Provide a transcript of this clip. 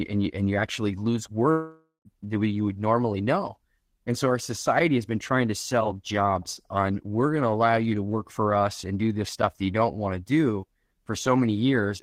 you, and you, and you actually lose words that you would normally know. And so our society has been trying to sell jobs on we're going to allow you to work for us and do this stuff that you don't want to do for so many years